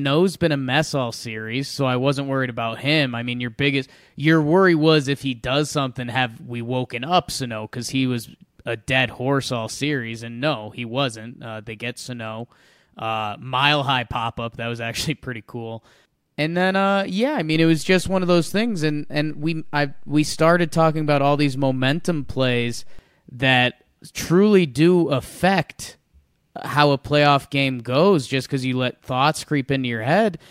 Sano's been a mess all series, so I wasn't worried about him. I mean your biggest your worry was if he does something, have we woken up Sano because he was a dead horse all series, and no, he wasn't. Uh, they get Sano, uh, mile high pop up that was actually pretty cool and then uh, yeah, I mean it was just one of those things, and and we I we started talking about all these momentum plays that truly do affect how a playoff game goes just because you let thoughts creep into your head.